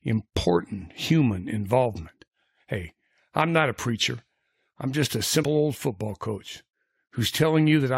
important human involvement. Hey, I'm not a preacher. I'm just a simple old football coach who's telling you that